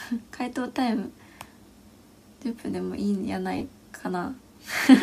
回答タイム10分でもいいんやないかな